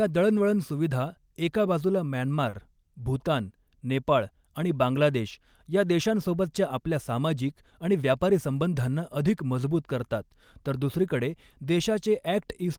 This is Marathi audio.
दळणवळण सुविधा, एका बाजूला म्यानमार, भूतान, नेपाळ आणि बांगलादेश या देशांसोबतच्या आपल्या सामाजिक आणि व्यापारी संबंधांना अधिक मजबूत करतात तर दुसरीकडे देशाचे ॲक्ट ईस्ट